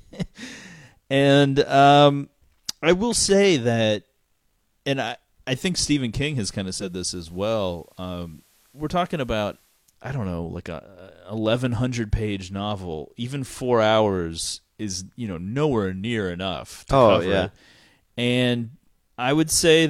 and um, I will say that, and I, I think Stephen King has kind of said this as well. Um, we're talking about, I don't know, like a, a 1,100 page novel. Even four hours is, you know, nowhere near enough. oh, yeah. And I would say